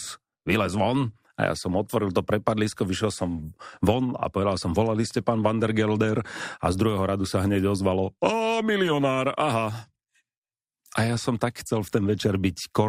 vylez von. A ja som otvoril to prepadlisko, vyšiel som von a povedal som, volali ste pán Vandergelder a z druhého radu sa hneď ozvalo, o, milionár, aha. A ja som tak chcel v ten večer byť